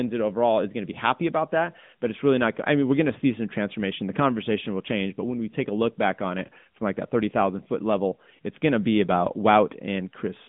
wins it overall is going to be happy about that, but it's really not, I mean, we're going to see some transformation. The conversation will change, but when we take a look back on it from like that 30,000 foot level, it's going to be about Wout and Chris